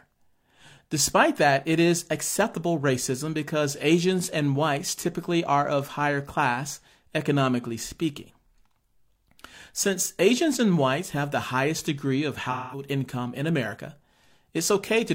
Despite that, it is acceptable racism because Asians and whites typically are of higher class, economically speaking. Since Asians and whites have the highest degree of household income in America, it's okay to